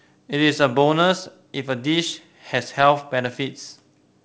it is a bonus if a dish has health benefits